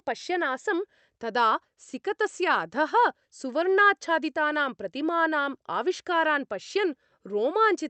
पश्यन् आसं तदा सिकतस्य अधः सुवर्णाच्छादितानां प्रतिमानाम् आविष्कारान् पश्यन् रोमाञ्चितः